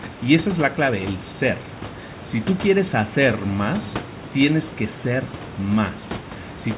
Y esa es la clave, el ser. Si tú quieres hacer más, tienes que ser más. Si